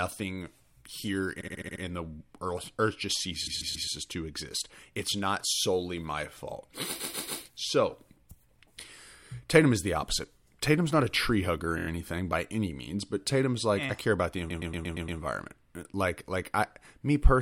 nothing here in the earth, earth just ceases to exist. It's not solely my fault. So, Tatum is the opposite. Tatum's not a tree hugger or anything by any means, but Tatum's like eh. I care about the environment. Like like I me